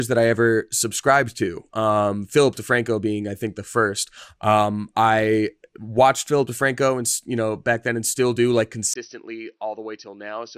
that I ever subscribed to. Um, Philip DeFranco being, I think, the first. Um, I watched Philip DeFranco and you know back then and still do like consistently all the way till now. So